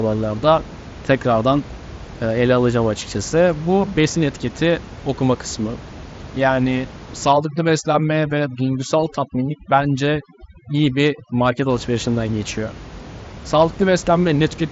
zamanlarda tekrardan e, ele alacağım açıkçası. Bu besin etiketi okuma kısmı. Yani sağlıklı beslenme ve duygusal tatminlik bence iyi bir market alışverişinden geçiyor. Sağlıklı beslenme ne